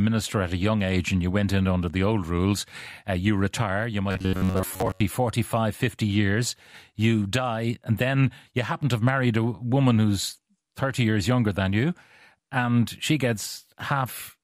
minister at a young age and you went in under the old rules, uh, you retire, you might live another 40, 45, 50 years, you die, and then you happen to have married a woman who's 30 years younger than you, and she gets half